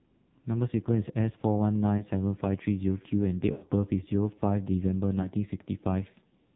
Number sequence IS S four one nine seven five three Zero Q and Date of birth IS Zero five December nineteen sixty five